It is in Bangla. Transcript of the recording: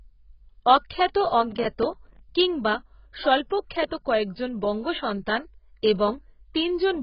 অখ্যাত, অজ্ঞাত কিংবা স্বল্পখ্যাত কয়েকজন বঙ্গসন্তান, এবং তিনজন